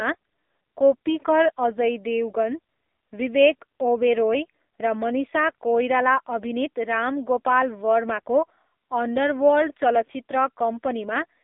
कोप्पिकर अजय देवगन, विवेक ओबेरोय र मनिषा कोइराला अभिनीत राम गोपाल वर्माको अन्डरवर्ल्ड चलचित्र कम्पनीमा